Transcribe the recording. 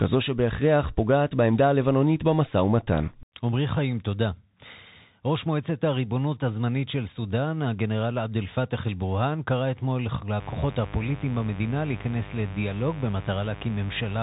כזו שבהכרח פוגעת בעמדה הלבנונית במשא ומתן. עמרי חיים, תודה. ראש מועצת הריבונות הזמנית של סודאן, הגנרל עבד אל פתח אל-בורהאן, קרא אתמול לכוחות הפוליטיים במדינה להיכנס לדיאלוג במטרה להקים ממשלה